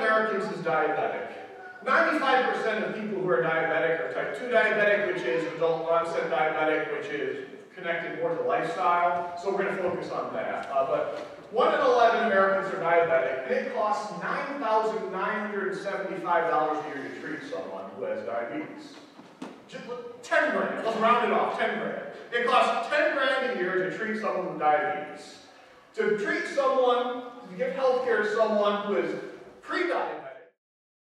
Americans is diabetic. 95% of people who are diabetic are type 2 diabetic, which is adult onset diabetic, which is connected more to lifestyle. So we're going to focus on that. Uh, but 1 in 11 Americans are diabetic, and it costs $9,975 a year to treat someone who has diabetes. Just 10 grand. Let's round it off, 10 grand. It costs 10 grand a year to treat someone with diabetes. To treat someone you give health care to someone who is pre-diabetic but at